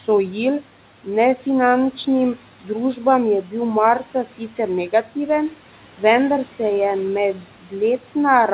posojil nefinančnim družbam je bil marca sicer negativen, vendar se je medletna